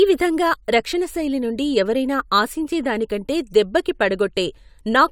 విధంగా, రక్షణ శైలి నుండి ఎవరైనా ఆశించే దానికంటే దెబ్బకి పడకొట్టే